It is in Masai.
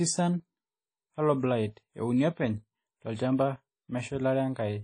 resistant halo blight, euni oopeny tolchamba meshulare enkai